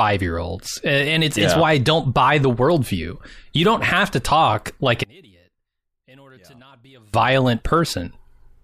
five year olds? And it's yeah. it's why I don't buy the worldview. You don't have to talk like an idiot in order yeah. to not be a violent person.